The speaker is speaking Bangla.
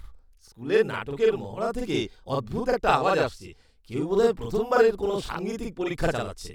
স্কু্লের নাটকের মহড়া থেকে অদ্ভুত একটা আওয়াজ আসছে। কেউ বোধহয় প্রথমবারের কোনও সাঙ্গীতিক পরীক্ষা চালাচ্ছে।